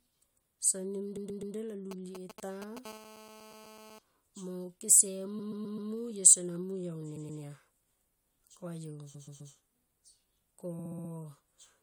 sonimdela lulie ta mo kese mui yosona mui aunia koyu, ko